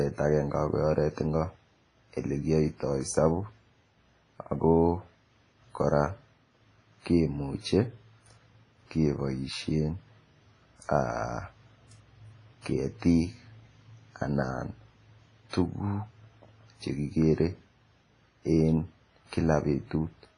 akenge akoi oret ingo ole kiyoitoi isabuk ako kora kemuche keboishen ketik anan tukuk chekikere eng kila betut